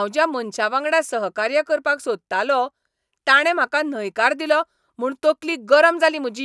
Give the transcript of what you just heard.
ज्या मनशावांगडा सहकार्य करपाक सोदतालों , ताणें म्हाका न्हयकार दिलो म्हूण तकली गरम जाली म्हजी.